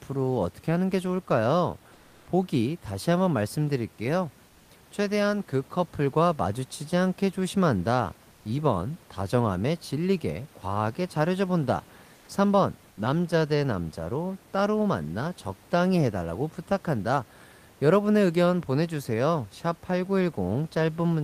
앞으로 어떻게 하는 게 좋을까요? 보기 다시 한번 말씀드릴게요. 최대한 그 커플과 마주치지 않게 조심한다. 2번 다정함에 질리게 과하게 잘해줘 본다. 3번 남자 대 남자로 따로 만나 적당히 해달라고 부탁한다. 여러분의 의견 보내주세요. 샵 8910 짧은 문자